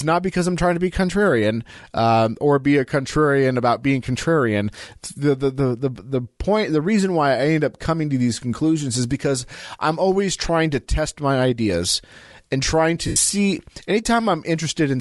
not because I'm trying to be contrarian um, or be a contrarian about being contrarian. The, the the the the point, the reason why I end up coming to these conclusions is because I'm always trying to test my ideas and trying to see. Anytime I'm interested in